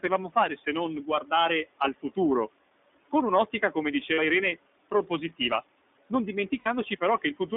potevamo fare se non guardare al futuro? Con un'ottica, come diceva Irene, propositiva. Non dimenticandoci però che il futuro